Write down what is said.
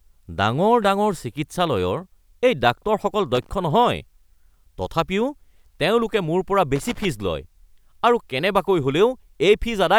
ডাঙৰ ডাঙৰ চিকিৎসালয়ৰ এই ডাক্তৰসকল দক্ষ নহয়, তথাপিও তেওঁলোকে মোৰ পৰা বেছি ফীজ লয় আৰু কেনেবাকৈ হ'লেও এই ফীজ